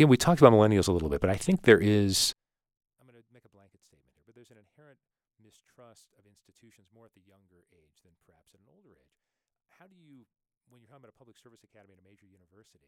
we talked about millennials a little bit, but I think there is, I'm going to make a blanket statement here, but there's an inherent mistrust of institutions more at the younger age than perhaps at an older age. How do you, when you're talking about a public service academy at a major university